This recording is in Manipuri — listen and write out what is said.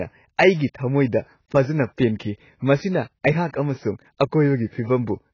ꯑꯩꯒꯤ ꯊꯝꯃꯣꯏꯗ ꯐꯖꯅ ꯄꯦꯟꯈꯤ꯫ ꯃꯁꯤꯅ ꯑꯩꯍꯥꯛ ꯑꯃꯁꯨꯡ ꯑꯀꯣꯏꯕꯒꯤ ꯐꯤꯚꯝꯕꯨ